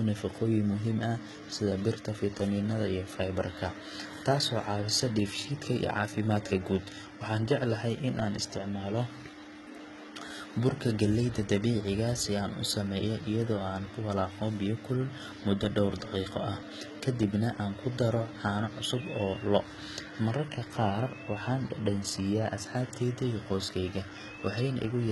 nafaqooyin muhiim ah sida birta, fiitamiinada iyo fiber-ka, taasoo caawisa dheefshiidka iyo caafimaadka guud. Waxaan jeclahay in aan isticmaalo burka galleyda dabiiciga ah si aan u sameeyo, iyadoo aan ku walaaqo biyo kulul muddo dhowr daqiiqo ah, kadibna aan ku daro caano cusub oo lo’. Mararka qaar waxaan dhadhansiyaa asxaabteyda iyo qoyskeyga, waxayna igu